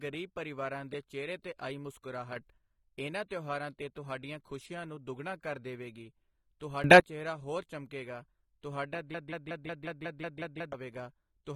ਗ਼ਰੀਬ ਪਰਿਵਾਰਾਂ ਦੇ ਚਿਹਰੇ ਤੇ ਆਈ ਮੁਸਕਰਾਹਟ, ਇਨ੍ਹਾਂ ਤਿਓਹਾਰਾਂ ਤੇ ਤੁਹਾਡੀਆਂ ਖੁਸ਼ੀਆਂ ਨੂੰ ਦੁੱਗਣਾ ਕਰ ਦੇਵੇਗੀ, ਤੁਹਾਡਾ ਚਿਹਰਾ ਹੋਰ ਚਮਕੇਗਾ, ਤੁਹਾਡਾ ਜਾਵੇਗਾ,